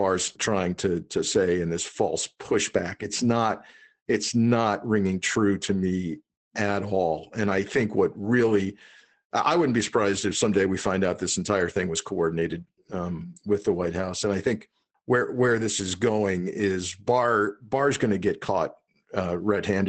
Barr's trying to to say in this false pushback. It's not it's not ringing true to me at all. And I think what really I wouldn't be surprised if someday we find out this entire thing was coordinated um, with the White House. And I think where where this is going is Barr Barr's going to get caught uh, red-handed